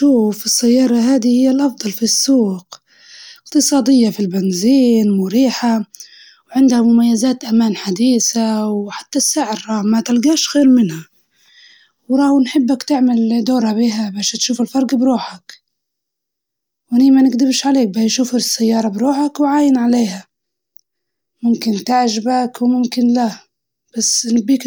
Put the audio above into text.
شوف السيارة هادي هي أفضل أفضل حاجة في السوج، إقتصادية في البنزينة، ومريحة، وعندها ميزات أمان حديثة، حتى السعر بتاعها ما تلجى خير منه، كنت تحب تدير فيها لفة وهيك تفضل